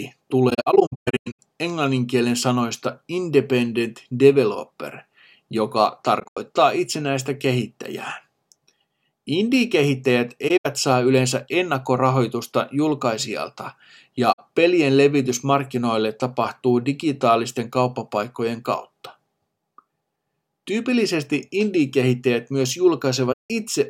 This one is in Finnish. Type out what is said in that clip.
tulee alun perin englanninkielen sanoista independent developer, joka tarkoittaa itsenäistä kehittäjää. Indie-kehittäjät eivät saa yleensä ennakkorahoitusta julkaisijalta, ja pelien levitys markkinoille tapahtuu digitaalisten kauppapaikkojen kautta. Tyypillisesti indie-kehittäjät myös julkaisevat itse